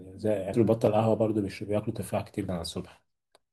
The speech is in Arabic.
يعني زي يعني اللي بتبطل قهوة برضو بيش- بياكلوا تفاح كتير جدا على الصبح